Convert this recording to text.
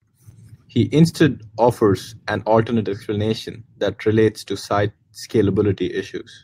He instead offers an alternate explanation that relates to site scalability issues.